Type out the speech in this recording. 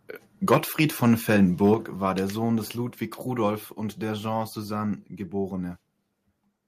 Gottfried von Fellenberg war der Sohn des Ludwig Rudolf und der Jeanne Suzanne geb.